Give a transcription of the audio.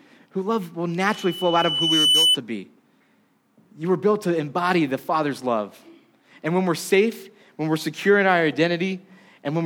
Who love will naturally flow out of who we were built to be. You were built to embody the Father's love. And when we're safe, when we're secure in our identity, and when